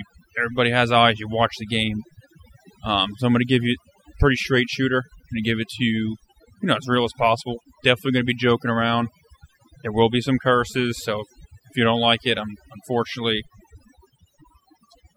You everybody has eyes. You watch the game. Um, so I'm gonna give you a pretty straight shooter. Gonna give it to you know as real as possible. Definitely gonna be joking around. There will be some curses. So if, if you don't like it, I'm unfortunately